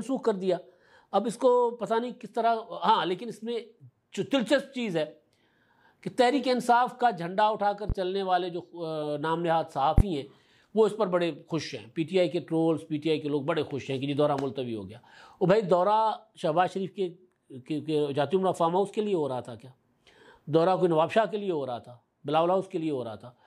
मनसूख कर दिया अब इसको पता नहीं किस तरह हाँ लेकिन इसमें जो दिलचस्प चीज़ है कि तहरीक इंसाफ का झंडा उठाकर चलने वाले जो नाम नहाद सहाफ़ी हैं वो इस पर बड़े खुश हैं पीटीआई के ट्रोल्स पीटीआई के लोग बड़े खुश हैं कि जी दौरा मुलतवी हो गया और भाई दौरा शहबाज शरीफ के, के, के उमरा फार्म हाउस के लिए हो रहा था क्या दौरा कोई नवाबशाह के लिए हो रहा था बिलावल हाउस के लिए हो रहा था